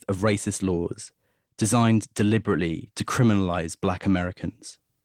of racist laws designed deliberately to criminalize black Americans.